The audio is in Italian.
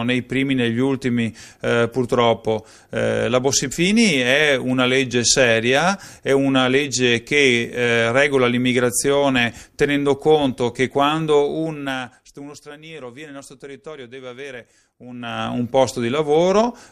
nei primi né negli ultimi eh, purtroppo. Eh, la Bossifini è una legge seria, è una legge che eh, regola l'immigrazione tenendo conto che quando una, uno straniero viene nel nostro territorio deve avere una, un posto di lavoro,